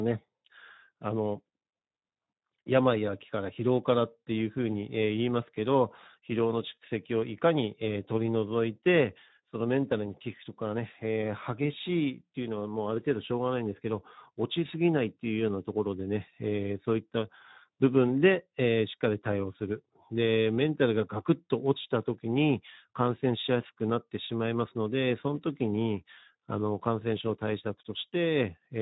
ね、あの、病や気から疲労からっていうふうに、えー、言いますけど、疲労の蓄積をいかに、えー、取り除いて、そのメンタルに効くとかね、えー、激しいっていうのはもうある程度しょうがないんですけど、落ちすぎないっていうようなところでね、えそういった部分で、えしっかり対応する。で、メンタルがガクッと落ちた時に感染しやすくなってしまいますので、その時にあの、感染症対策として、え